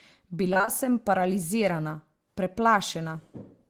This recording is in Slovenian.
Bila sem paralizirana, preplašena.